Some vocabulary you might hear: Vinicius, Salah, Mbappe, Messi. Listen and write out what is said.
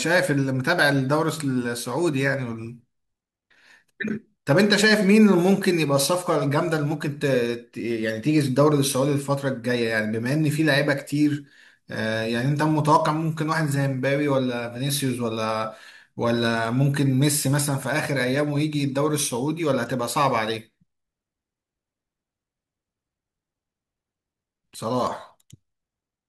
شايف اللي متابع الدوري السعودي يعني طب انت شايف مين اللي ممكن يبقى الصفقة الجامدة اللي ممكن ت... ت- يعني تيجي الدوري السعودي الفترة الجاية يعني بما ان في لعيبة كتير آه، يعني انت متوقع ممكن واحد زي مبابي ولا فينيسيوس ولا ولا ممكن ميسي مثلا في اخر ايامه يجي الدوري السعودي ولا هتبقى صعبة عليه صلاح